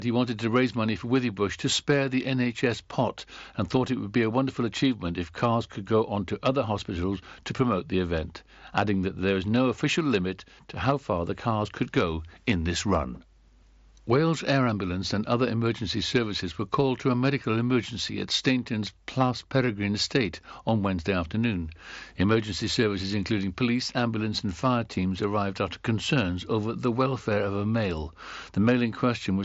he wanted to raise money for Withybush to spare the NHS pot and thought it would be a wonderful achievement if cars could go on to other hospitals to promote the event, adding that there is no official limit to how far the cars could go in this run. Wales Air Ambulance and other emergency services were called to a medical emergency at Steynton's Plas Peregrine estate on Wednesday afternoon. Emergency services, including police, ambulance, and fire teams, arrived after concerns over the welfare of a male. The male in question was